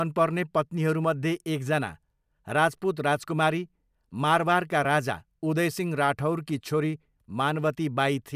मनपर्ने पत्नीहरूमध्ये एकजना राजपूत राजकुमारी, मारवारका राजा उदयसिंह राठौरकी छोरी मानवती बाई